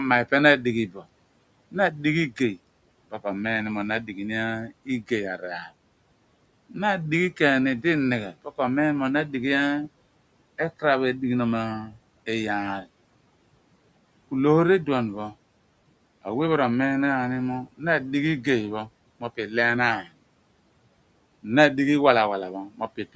Oma ipe na adighi bo na adighi igey po ko miin ni mo na adighi ni igey araar, na adighi keeni idi i/nighe po ko miin mo na adighi epar aph edighinon iyaar ku loar uluon pho awe pho r'omiin ghan ni mo na adighi igey pho mo po ilo enaan, na adighi iwala walo mo ipe